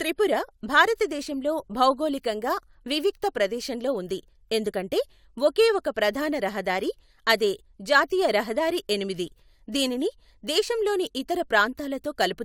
త్రిపుర భారతదేశంలో భౌగోళికంగా వివిక్త ప్రదేశంలో ఉంది, ఎందుకంటే ఒకే ఒక ప్రధాన రహదారి, అదే జాతీయ రహదారి ఎనిమిది, దీనిని దేశంలోని ఇతర ప్రాంతాలతో